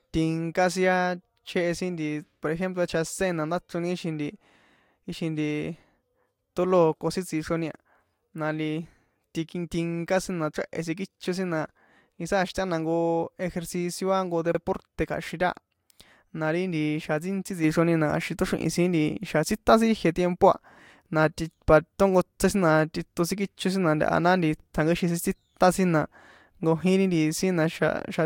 tinká sin á chjehe sin nti por ejemplo chjasĕni na ndăchroni kixin nti kixin nti tóloco sin tsixroni a na nti tinká sin na chréhe̱ sin kícho sin na quizá staha jnko ejercicio á jnko deporte̱ kja̱xin taha na ri xjan ntsíntsí tsixroni na kja̱xin tóxrihi̱n sin nti xa̱ tsítan sin ri ijie tiempo a na tji pa tónkotsé sin na tꞌiton kícho sin na ntaha tjankíxin tsítan sin na nkojin ri nti sin na̱xa̱ xa̱